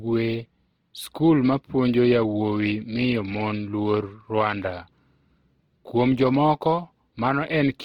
Ugwe Skul mapuonjo yawuowi miyo mon luor Rwanda Kuom jomoko, mano en